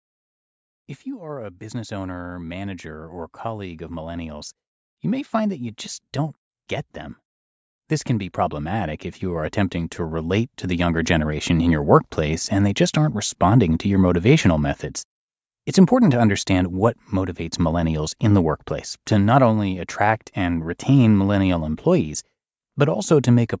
If you are a business owner, manager, or colleague of millennials, you may find that you just don't get them. This can be problematic if you are attempting to relate to the younger generation in your workplace and they just aren't responding to your motivational methods. It's important to understand what motivates millennials in the workplace to not only attract and retain millennial employees, but also to make a